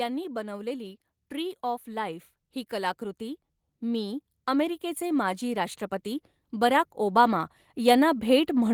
यांनी बनवलेली tree of life ही कलाकृती मी अमेरिकेचे माजी राष्ट्रपती बराक ओबामा यांना भेट म्हणून